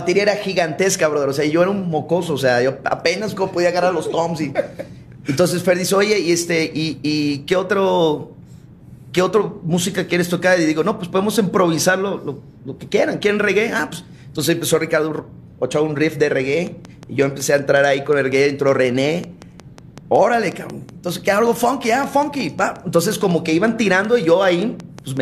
batería era gigantesca, brother. O sea, yo era un mocoso, o sea, yo apenas como podía agarrar los toms. Y... Entonces Fer dice, oye, ¿y, este, y, qué otro ¿qué otro música quieres tocar? Y digo, no, pues podemos improvisar lo, que quieran. ¿Quieren reggae? Ah, pues. Entonces empezó Ricardo echar un riff de reggae. Y yo empecé a entrar ahí con el reggae, entró René. Órale, cabrón. Entonces, que algo funky, ah, funky. Va. Entonces, como que iban tirando y yo ahí, pues me